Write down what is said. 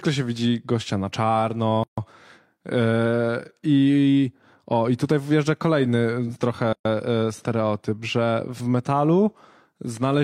się widzi gościa na czarno. E, I. O, i tutaj wjeżdża kolejny trochę e, stereotyp, że w metalu Znaleźć